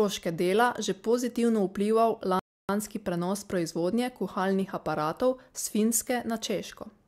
stroške dela že pozitivno vplival lanski prenos proizvodnje kuhalnih aparatov s Finske na Češko.